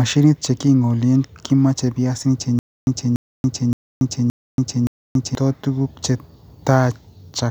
Mashinik che king'olie kimache piasinik che igoitoi tuguuk che taachaksei